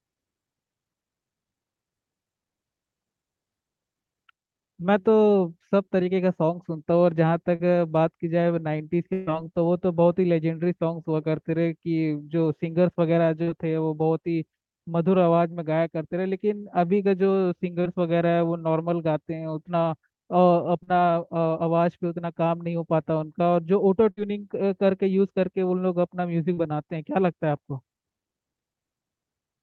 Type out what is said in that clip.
मैं तो सब तरीके का सॉन्ग सुनता हूँ और जहाँ तक बात की जाए नाइन्टीज के सॉन्ग तो वो तो बहुत ही लेजेंडरी सॉन्ग्स हुआ करते रहे कि जो सिंगर्स वगैरह जो थे वो बहुत ही मधुर आवाज में गाया करते रहे लेकिन अभी का जो सिंगर्स वगैरह है वो नॉर्मल गाते हैं उतना अ, अपना अ, आवाज पे उतना काम नहीं हो पाता उनका और जो ऑटो ट्यूनिंग करके यूज करके उन लोग अपना म्यूजिक बनाते हैं क्या लगता है आपको